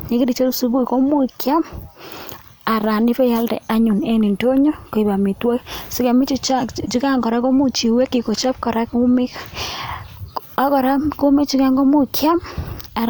yon kaicheru supu komuch kiam anan ipealde anyun eng indonyo koip amitwokik. Sekemik chukan kora komuch iwekchi kora kochop kumiik ak kora kumiik chukan komuch kiam